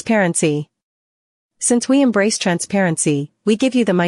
Transparency. Since we embrace transparency, we give you the